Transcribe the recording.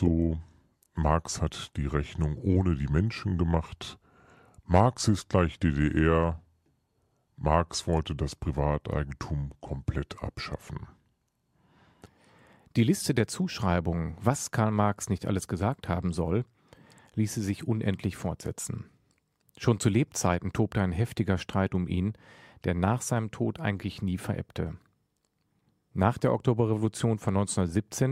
so. Marx hat die Rechnung ohne die Menschen gemacht. Marx ist gleich DDR. Marx wollte das Privateigentum komplett abschaffen. Die Liste der Zuschreibungen, was Karl Marx nicht alles gesagt haben soll, ließe sich unendlich fortsetzen. Schon zu Lebzeiten tobte ein heftiger Streit um ihn, der nach seinem Tod eigentlich nie verebbte. Nach der Oktoberrevolution von 1917